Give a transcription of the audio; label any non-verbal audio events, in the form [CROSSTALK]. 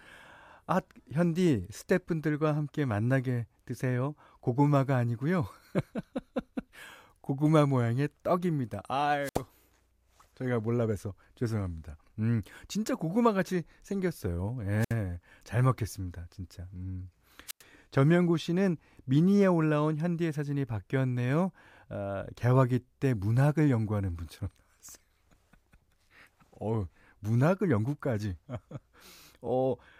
아, 현디 스태프분들과 함께 만나게 드세요. 고구마가 아니고요. [LAUGHS] 고구마 모양의 떡입니다. 아유. 저희가 몰라봬서 죄송합니다. 음, 진짜 고구마 같이 생겼어요. 예. 잘 먹겠습니다. 진짜. 음. 전명구 씨는 미니에 올라온 현디의 사진이 바뀌었네요. 어, 개화기 때 문학을 연구하는 분처럼 나왔어요. [LAUGHS] 어, 문학을 연구까지. [LAUGHS] 어,